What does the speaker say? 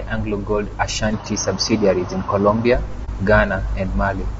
AngloGold Ashanti subsidiaries in Colombia, Ghana and Mali.